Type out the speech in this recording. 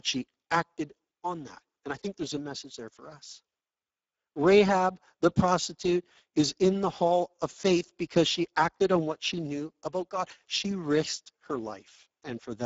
she acted on that. And I think there's a message there for us. Rahab, the prostitute, is in the hall of faith because she acted on what she knew about God. She risked her life, and for